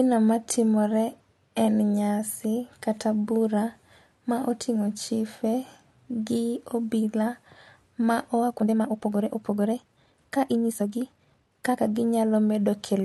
Gino matimore en nyasi kata bura ma oting'o chife gi obila ma oa kuonde ma opogore opogore ka inyiso gi kaka ginyalo medo kelo